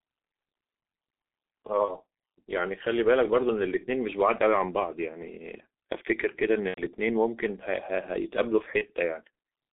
اه يعني خلي بالك برضو ان الاتنين مش بعاد قوي عن بعض يعني افتكر كده ان الاتنين ممكن ه... ه... هيتقابلوا في حته يعني